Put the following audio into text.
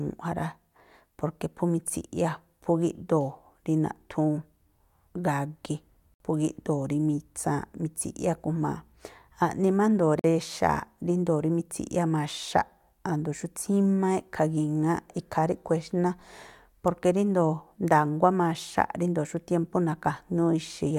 ja rá. porke phú mitsiꞌyá, phú gíꞌdoo̱ rí naꞌthúún gagi, phú gíꞌdoo̱ rí mitsaanꞌ mitsiꞌyá kujma. A̱ꞌni má a̱jndo̱o rexa̱a̱ꞌ ríndo̱o rí mitsiꞌyá maxaꞌ, a̱jndo̱o xú tsímáá e̱ꞌkha̱ gi̱ŋááꞌ, ikhaa ríꞌkhui̱ exná. Porke ríndo̱o nda̱nguá maxaꞌ, ríndo̱o xú tiémpú na̱ka̱jnúú ixi̱